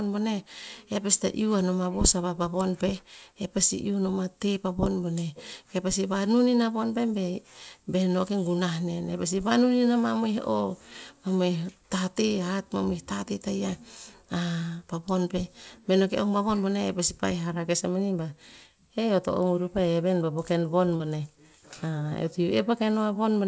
boneh, e pasi tah iuh anom pa vos ava pa von peh. Eh pasi iuh nom a teh pa von boneh, e pasi vanun inah von peh be- beh noh ke gunah nen. Eh pasi vanun ina mamoih o, mamoih tateh hat, mamoih tateh taiah pa von peh. Beh no keh ong pa von boneh, e pasi pa'eh hara kes mani ba, "eh, eo to ong vuren pa heven boh." Po ken von boneh. eo to iuh oep akah ina von